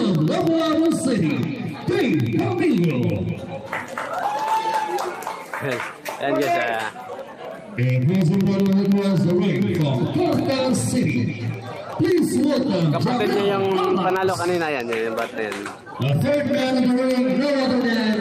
Leblano City, Dave Domingo. and yes, uh... And here's everybody who was the ring from Portland City. Please welcome Kapatid niya yung panalo kanina yan, yung bat na yan. The third man in the ring, no other